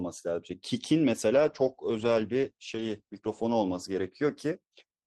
olması lazım. İşte kick'in mesela çok özel bir şeyi, mikrofonu olması gerekiyor ki